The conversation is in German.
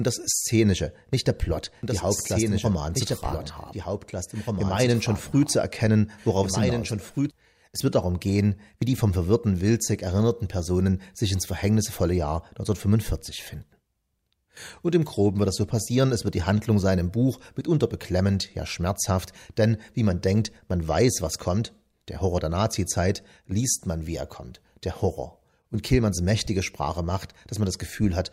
und das Szenische, nicht der Plot, die Hauptlast im Roman zu tragen haben. Wir meinen schon früh zu erkennen, worauf es hinausläuft. Es wird darum gehen, wie die vom verwirrten Wilzig erinnerten Personen sich ins verhängnisvolle Jahr 1945 finden. Und im Groben wird das so passieren, es wird die Handlung sein im Buch, mitunter beklemmend, ja schmerzhaft, denn wie man denkt, man weiß, was kommt, der Horror der Nazizeit, liest man, wie er kommt, der Horror und Killmanns mächtige Sprache macht, dass man das Gefühl hat,